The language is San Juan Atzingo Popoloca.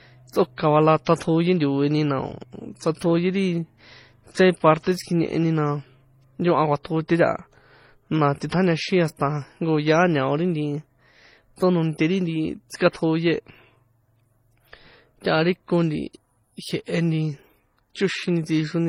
tsꞌoka va la tꞌaṭjoye nto̱eni na o̱ tsatjoye ri chrꞌen parte tsikjineheni, na nchoha kuaṭjote taha, na titjañaxin hasta nko yaá ña̱o tononte ri nti tsikaṭjoye e, taha ri ko nti jie̱hé nti choxini tsixroni,